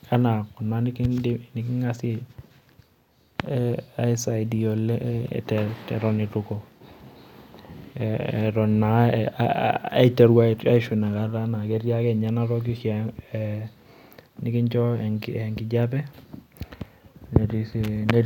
anaa kuna sii nikindim aisaidia ale eton aiteru aisho inakata naa ketii ake ninye enatoki nikincho enkijepe, netii